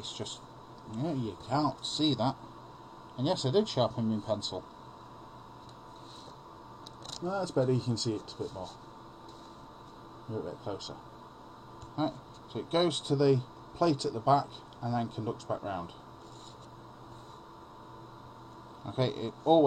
just yeah, you can't see that. And yes, I did sharpen my pencil. That's better, you can see it a bit more. A little bit closer. Right, so it goes to the plate at the back and then conducts back round. Okay, it always